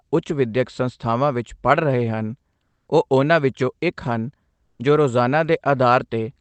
ਉੱਚ ਵਿੱਦਿਆਕ ਸੰਸਥਾਵਾਂ ਵਿੱਚ ਪੜ੍ਹ ਰਹੇ ਹਨ, ਉਹ ਉੁਨ੍ਹਾਂ ਵਿੱਚੋਂ ਇੱਕ ਹਨ ਜੋ ਰੋਜ਼ਾਨਾ ਦੇ ਅਧਾਰ ਤੇ